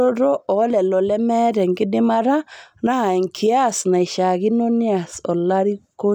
oo lelo lemeeta enkidimata naa enkias naishaakino neas olairukoni